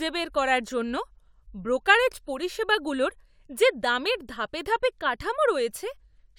বের করার জন্য ব্রোকারেজ পরিষেবাগুলোর যে দামের ধাপে ধাপে কাঠামো রয়েছে,